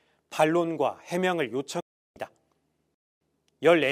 반론과 해명을 요청했습니다. 14명